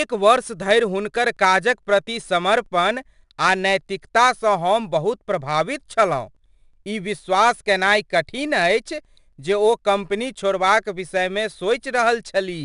वर्ष धरि हुनकर काजक प्रति समर्पण आ नैतिकतासँ हम बहुत प्रभावित छलहुँ , ई विश्वास कयनाय कठिन अछि जे ओ कम्पनी छोड़बाक विषयमे सोचि रहल छलीह।